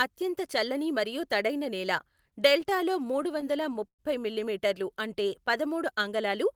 అత్యంత చల్లని మరియు తడైన నెల. డెల్టాలో మూడు వందల ముప్పై మిల్లిమీటర్లు అంటే పదమూడు అంగుళాలు